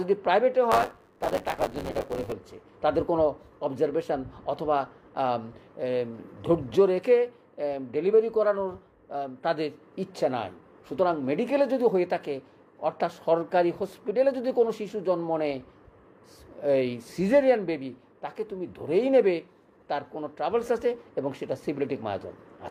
যদি প্রাইভেটে হয় তাদের টাকার জন্য এটা করে ফেলছে তাদের কোনো অবজারভেশন অথবা ধৈর্য রেখে ডেলিভারি করানোর তাদের ইচ্ছা নাই সুতরাং মেডিকেলে যদি হয়ে থাকে অর্থাৎ সরকারি হসপিটালে যদি কোনো শিশু জন্ম নেয় এই সিজেরিয়ান বেবি তাকে তুমি ধরেই নেবে তার কোনো ট্রাভেলস আছে এবং সেটা সিবিলিটিক মায়াজম